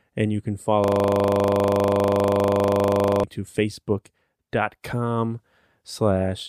and you can follow to facebook.com slash